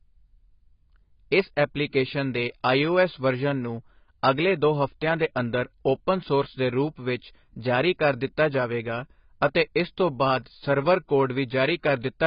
ਇਸ ਐਪਲੀਕੇਸ਼ਨ ਦੇ iOS version ਨੂੰ ਅਗਲੇ ਦੋ ਹਫਤਿਆਂ ਦੇ ਅੰਦਰ ਓਪਨ ਸੋਰਸ ਦੇ ਰੂਪ ਵਿੱਚ ਜਾਰੀ ਕਰ ਦਿੱਤਾ ਜਾਵੇਗਾ ਅਤੇ ਇਸ ਤੋਂ ਬਾਅਦ ਸਰਵਰ ਕੋਡ ਵੀ ਜਾਰੀ ਕਰ ਦਿੱਤਾ